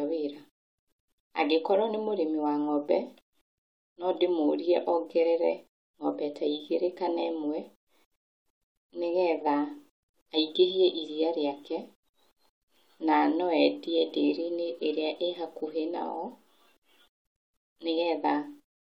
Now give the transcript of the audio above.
a wĩra. Angĩkorwo nĩ mũrĩmi wa ngombe, no ndĩmũrie ongerere ngombe ta igĩrĩ kana ĩmwe, nĩgetha aingĩhie iria rĩake na no endie ndĩri-inĩ ĩrĩa ĩ hakuhĩ nao, nĩgetha